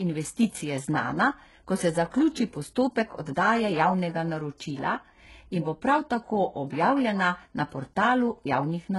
investicije znana, ko se zaključi postopek oddaje javnega naročila, in bo prav tako objavljena na portalu javnih